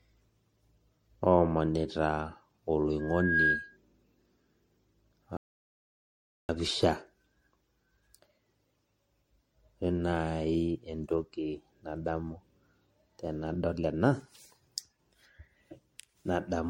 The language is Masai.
omanita oloing'oni tenapisha. Ore nai entoki nadamu tenadol ena, nadamu